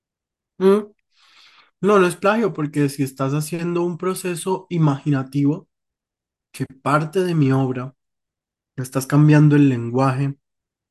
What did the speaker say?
Mm, No, no es plagio, porque si estás haciendo un proceso imaginativo, parte de mi obra, estás cambiando el lenguaje,